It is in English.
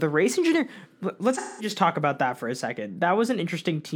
the race engineer, let's just talk about that for a second. That was an interesting team